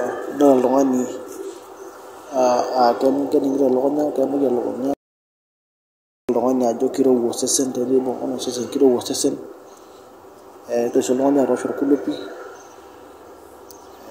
Idol oltungani aa kemwoi elukunya, idol oltungani aa kirowua osesen, lindim sii oltungani aturuto irkulupi,